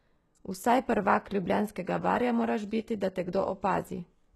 Vsaj prvak Ljubljanskega barja moraš biti, da te kdo opazi!